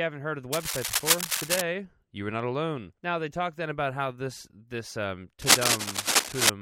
haven't heard of the website before, today you were not alone. Now they talk then about how this this um, Tudum Tutum